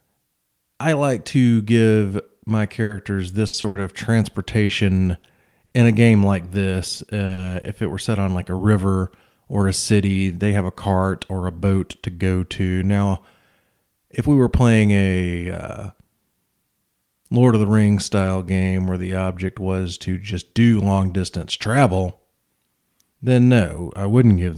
I like to give my characters this sort of transportation in a game like this. Uh, if it were set on like a river or a city, they have a cart or a boat to go to. Now, if we were playing a uh, Lord of the Rings style game where the object was to just do long distance travel, then no, I wouldn't give